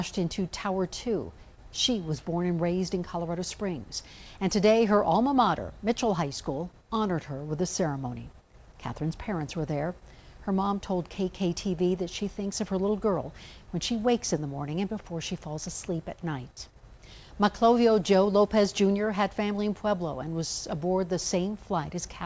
into Tower 2. She was born and raised in Colorado Springs. And today, her alma mater, Mitchell High School, honored her with a ceremony. Kathryn's parents were there. Her mom told KKTV that she thinks of her little girl when she wakes in the morning and before she falls asleep at night. Maclovio Joe Lopez Jr. had family in Pueblo and was aboard the same flight as